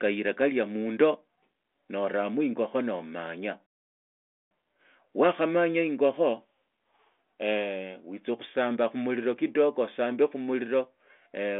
kaira kalia mundza norama ingokho noomanya wako manya ingokho witsakhusambaza khumuriro kidogo osambe khumurire